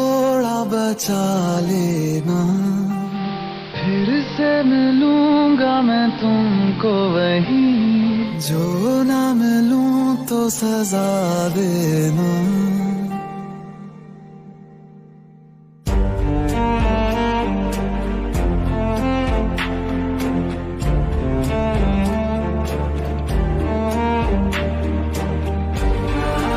थोड़ा बचा लेना फिर से मिलूंगा मैं तुमको वही जो ना मिलूं तो सजा देना